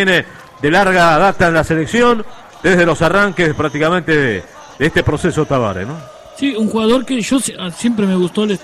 viene de larga data en la selección, desde los arranques prácticamente de, este proceso Tavares, ¿no? Sí, un jugador que yo ah, siempre me gustó el